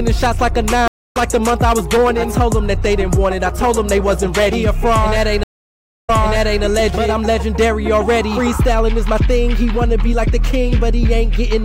shots like a nine, like the month I was born in. I told them that they didn't want it, I told them they wasn't ready. He a fraud, and that ain't a legend, but I'm legendary already. Freestyling is my thing, he wanna be like the king, but he ain't getting